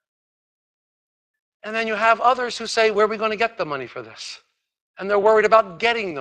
And then you have others who say, Where are we going to get the money for this? And they're worried about getting the